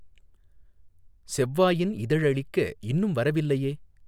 செவ்வாயின் இதழளிக்க இன்னும் வர விலையே!